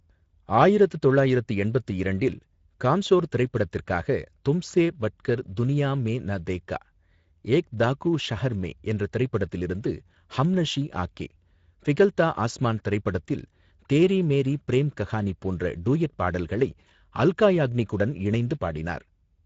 ஆயிரத்து தொள்ளாயிரத்து எண்பத்து இரண்டில் காம்சோர் திரைப்படத்திற்காக "தும்ஸே பட்கர் துனியா மே நா தேகா", ஏக் டாகு ஷஹர் மேய்ன் என்ற திரைப்படத்தில் இருந்து "ஹம்னஷி ஆகே", பிகல்தா ஆஸ்மான் திரைப்படத்தில் தேரி மேரி பிரேம் கஹானி போன்ற டூயட் பாடல்களை அல்கா யாக்னிக்குடன் இணைந்து பாடினார்.